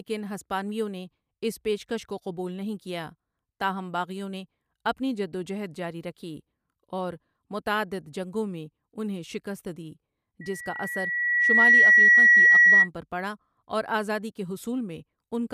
لیکن ہسپانویوں نے اس پیش کش کو قبول نہیں کیا تاہم باغیوں نے اپنی جدوجہد جاری رکھی اور متعدد جنگوں میں انہیں شکست دی جس کا اثر شمالی افریقہ کی اقوام پر پڑا اور آزادی کے حصول میں ان کا